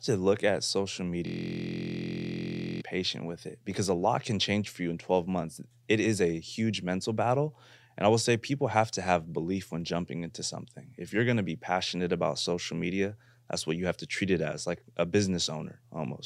to look at social media patient with it because a lot can change for you in 12 months. It is a huge mental battle. And I will say people have to have belief when jumping into something. If you're going to be passionate about social media, that's what you have to treat it as like a business owner almost,